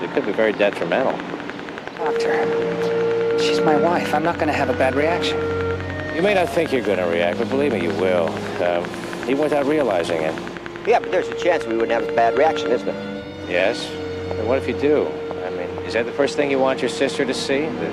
it could be very detrimental. Doctor, she's my wife. I'm not going to have a bad reaction. You may not think you're going to react, but believe me, you will. Um, even without realizing it. Yeah, but there's a chance we wouldn't have a bad reaction, isn't there? Yes. And what if you do? I mean, is that the first thing you want your sister to see?